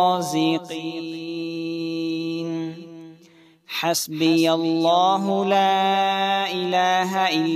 الرازقين حسبي الله لا إله